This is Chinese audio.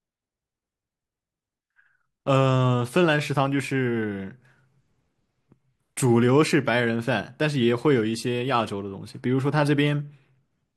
呃，芬兰食堂就是主流是白人饭，但是也会有一些亚洲的东西，比如说他这边